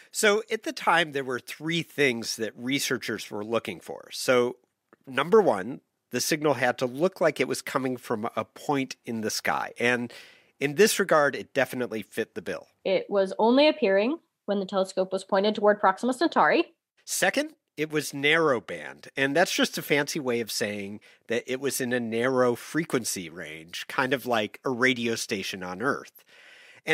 So, at the time, there were three things that researchers were looking for. So, number one, the signal had to look like it was coming from a point in the sky. And in this regard, it definitely fit the bill. It was only appearing when the telescope was pointed toward Proxima Centauri. Second, it was narrowband, and that's just a fancy way of saying that it was in a narrow frequency range, kind of like a radio station on Earth. And